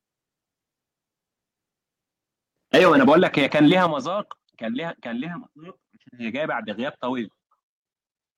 ايوه انا بقول لك هي كان ليها مذاق كان ليها كان ليها مذاق عشان هي جايه بعد غياب طويل